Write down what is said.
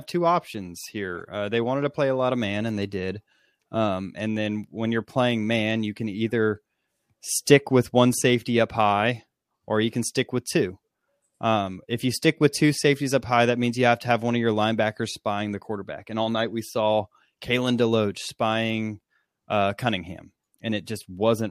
two options here. Uh, they wanted to play a lot of man, and they did. Um, and then when you're playing man, you can either stick with one safety up high or you can stick with two. Um, if you stick with two safeties up high, that means you have to have one of your linebackers spying the quarterback. And all night we saw Kalen DeLoach spying uh, Cunningham, and it just wasn't